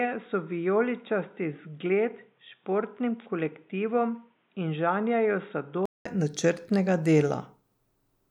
so vijoličasti zgled športnim kolektivom in žanjejo sadove načrtnega dela.